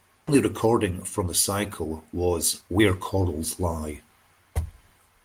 only recording from the cycle was "Where Corals Lie".